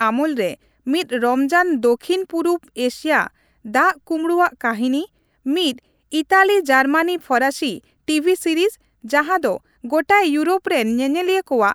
ᱟᱢᱚᱞ ᱨᱮ ᱢᱤᱫ ᱨᱚᱢᱚᱡᱟᱱ ᱫᱚᱠᱷᱤᱱᱼᱯᱩᱨᱚᱵᱽ ᱮᱥᱤᱭᱟ ᱫᱟᱜᱼᱠᱩᱵᱲᱩᱼᱟᱜ ᱠᱟᱹᱦᱤᱱᱤ, ᱢᱤᱫ ᱤᱴᱟᱞᱤᱼᱡᱟᱨᱢᱟᱱᱼᱯᱷᱚᱨᱟᱥᱤ ᱴᱤᱵᱷᱤ ᱥᱤᱨᱤᱡᱽ ᱡᱟᱸᱦᱟ ᱫᱚ ᱜᱚᱴᱟ ᱤᱣᱩᱨᱳᱯ ᱨᱮᱱ ᱧᱮᱧᱮᱞᱤᱭᱟᱹ ᱠᱚᱣᱟᱜ